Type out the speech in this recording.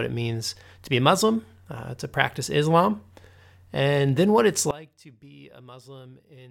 it means to be a Muslim, uh, to practice Islam, and then what it's like to be a Muslim in